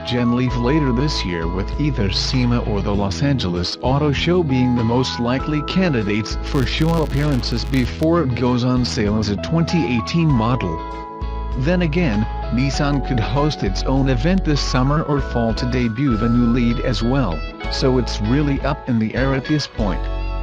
Leaf later this year with either SEMA or the Los Angeles Auto Show being the most likely candidates for show appearances before it goes on sale as a 2018 model. Then again, Nissan could host its own event this summer or fall to debut the new Leaf as well, so it's really up in the air at this point.